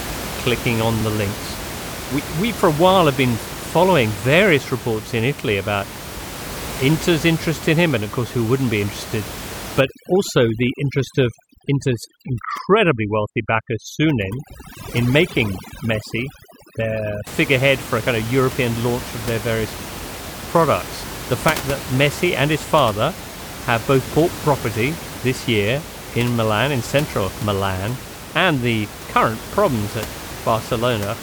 clicking on the links. We, we for a while have been following various reports in Italy about Inter's interest in him, and of course, who wouldn't be interested, but also the interest of Inter's incredibly wealthy backer Suning in making Messi their figurehead for a kind of European launch of their various products. The fact that Messi and his father have both bought property this year in Milan, in central Milan, and the current problems at Barcelona